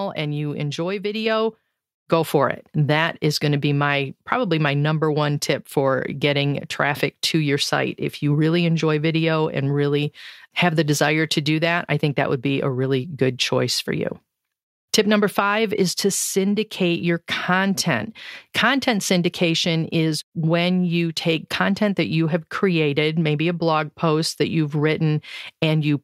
and you enjoy video, go for it. That is going to be my probably my number one tip for getting traffic to your site. If you really enjoy video and really have the desire to do that, I think that would be a really good choice for you. Tip number five is to syndicate your content. Content syndication is when you take content that you have created, maybe a blog post that you've written, and you